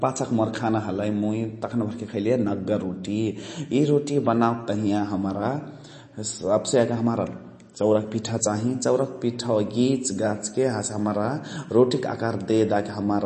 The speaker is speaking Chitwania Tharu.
पाछक मोर खैली खाना हलइ मुइ तखना भर्खे खैले नकगर रोटी । इ रोटिय बनावके तहिया हमरा सबसे यागा हमार चौरक पिठा चाहे । चौरक पिठवा गिजगाजके हसे हमरा रोटिक आकार देदाके हमरा